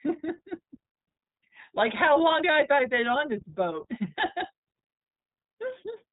Like, how long have I been on this boat?